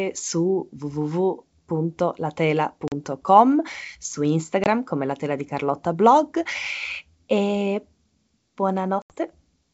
su www www.latela.com su Instagram come la tela di Carlotta blog e buonanotte